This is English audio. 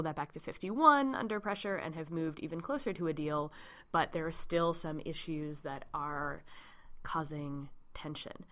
that back to 51 under pressure and have moved even closer to a deal, but there are still some issues that are causing tension.